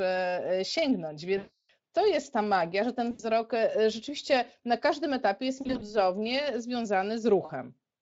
e, e, sięgnąć, więc to jest ta magia, że ten wzrok e, rzeczywiście na każdym etapie jest nieodzownie związany z ruchem.